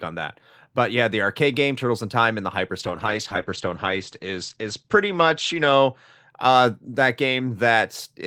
on that but yeah the arcade game turtles in time and the hyperstone heist hyperstone heist is is pretty much you know uh that game that